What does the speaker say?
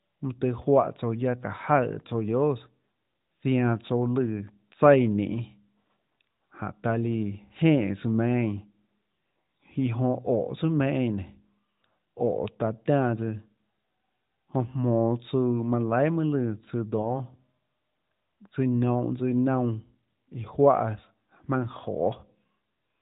çáå jaøè tsouã guiohàs zianã tsouã lùã tsaíã ninê jánhå taã líã jeè tsøã meinhâ eínã iã jonã óhå tsùà meinhâ eínã nénå óhå taã tiánã tsøã jonã jmonå tsøã manã laihà mønâ lùã tsøã dónâ tsøã nionhå tsøã naunã iã juáhås jmaønã joê